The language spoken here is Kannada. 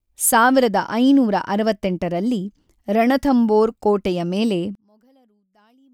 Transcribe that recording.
ಸಾವಿರದ ಐನೂರ ಅರವತ್ತೆಂಟರಲ್ಲಿ ರಣಥಂಬೋರ್ ಕೋಟೆಯ ಮೇಲೆ ಮೊಘಲರು ದಾಳಿ